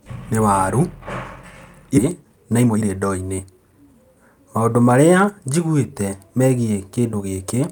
nĩ waru, na imwe irĩ ndoo-inĩ. Maũndũ marĩa njiguĩte megiĩ kĩndũ gĩkĩ